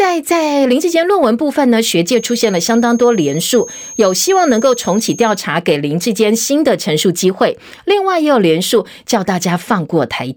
在在林志坚论文部分呢，学界出现了相当多连数，有希望能够重启调查，给林志坚新的陈述机会。另外也有连数叫大家放过台